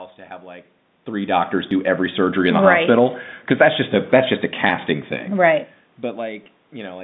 to have like three doctors do every surgery in the right. hospital because that's just a that's just a casting thing. Right. But like, you know,